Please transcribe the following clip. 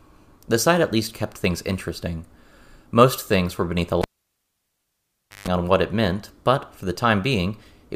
The sight at least kept things interesting. Most things were beneath a on what it meant, but for the time being, it